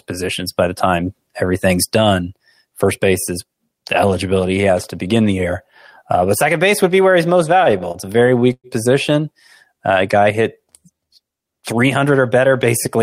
positions by the time everything's done. First base is the eligibility he has to begin the year, uh, but second base would be where he's most valuable. It's a very weak position. Uh, a guy hit 300 or better basically